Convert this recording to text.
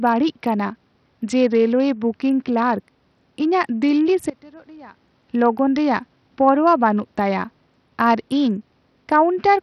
ᱵᱟᱹᱲᱤᱡ ᱠᱟᱱᱟ ᱡᱮ ᱨᱮᱞᱳᱭᱮ ᱵᱤᱠᱤᱝ ᱠᱟᱨᱠ ᱤᱧᱟᱹᱜ ᱫᱤᱞᱞᱤ ᱥᱮᱴᱮᱨᱚᱜ ᱨᱮᱭᱟᱜ ᱞᱚᱜᱚᱱ ᱨᱮᱭᱟᱜ ᱯᱚᱨᱵᱟ ᱵᱟᱹᱱᱩᱜ ᱛᱟᱭᱟ ᱟᱨ ᱤᱧ ᱠᱟᱣᱩᱱᱴᱟᱨ